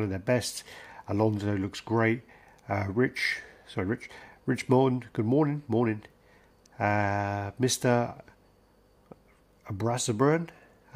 of their best. Alonso looks great. Uh, Rich, sorry, Rich, Rich Morn. Good morning, morning. Uh, Mister Abrasaburn,